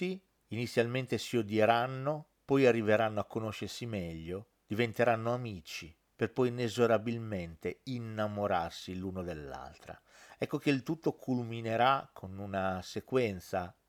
inizialmente si odieranno, poi arriveranno a conoscersi meglio, diventeranno amici, per poi inesorabilmente innamorarsi l'uno dell'altra. Ecco che il tutto culminerà con una sequenza